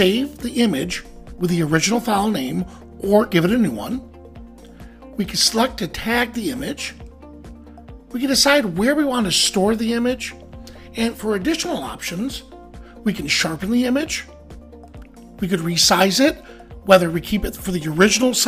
save the image with the original file name or give it a new one. We can select to tag the image. We can decide where we want to store the image. And for additional options, we can sharpen the image. We could resize it, whether we keep it for the original